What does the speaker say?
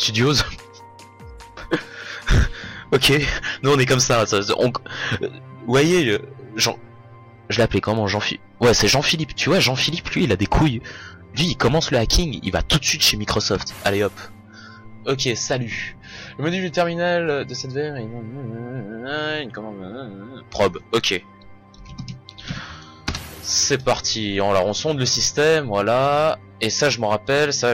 Studios. ok, nous on est comme ça. Vous voyez, genre, je l'appelais comment Jean-Philippe Ouais, c'est Jean-Philippe. Tu vois, Jean-Philippe, lui, il a des couilles. Lui, il commence le hacking, il va tout de suite chez Microsoft. Allez hop. Ok, salut. Le menu du terminal de cette VM Probe, ok. C'est parti. Alors, on sonde le système, voilà. Et ça, je m'en rappelle, ça,